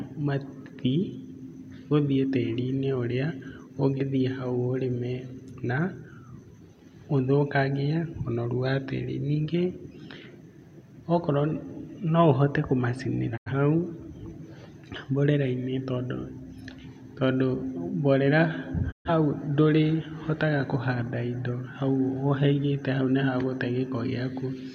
matigũthiĩ tĩrinĩ ũrĩa ũngĩthiĩ hau ũrĩme na ũthũkangie ũnoru wa tĩri. Ningĩ okorwo no ũhote kũmacinĩra hau mborera-inĩ tondũ mborera hau ndũrĩhotaga kũhanda indo hau ũhaigĩte nĩ ha gũte gĩko gĩaku.